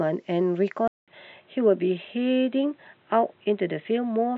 month and reckons he will be heading out into the field more